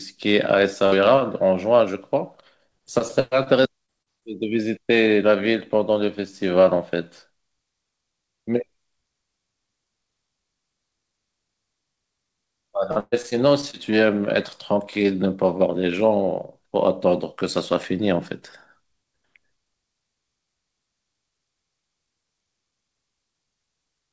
qui est à Essaouira en juin, je crois. Ça serait intéressant de visiter la ville pendant le festival, en fait. Mais Ah Non, mais sinon, si tu aimes être tranquille, ne pas voir les gens, faut attendre que ça soit fini, en fait.